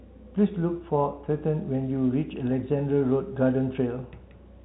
please look for Trenten when you reach Alexandra Road Garden Trail